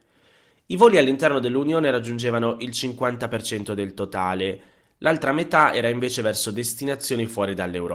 I voli all'interno dell'Unione raggiungevano il 50% del totale, l'altra metà era invece verso destinazioni fuori